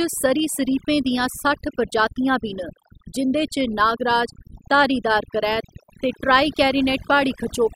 सरीसृपें दियां सट्ठ प्रजातियां बी न, जिं'दे च नागराज, धारीदार करैत ते ट्राईकैरिनेट प्हाड़ी खचोपड़